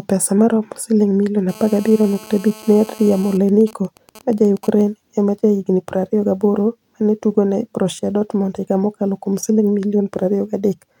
pesa maromo silinig' milioni 17.5 ni e Anidriy Yarmoleniko ma ja-Ukraini e ma jahiginii 28 ma ni e otugo ni e Borussia Dortmunid higa mokalo kuom silinig' milioni 23.